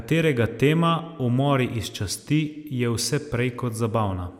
Katerega tema, umori iz časti, je vse prej kot zabavna.